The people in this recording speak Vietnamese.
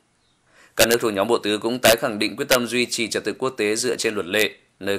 Các nước thuộc nhóm bộ tứ cũng tái khẳng định quyết tâm duy trì trật tự quốc tế dựa trên luật lệ, nơi